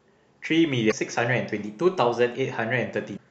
three million six hundred and twenty two thousand eight hundred and thirty